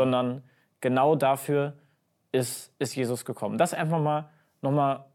sondern genau dafür ist, ist Jesus gekommen. Das einfach mal nochmal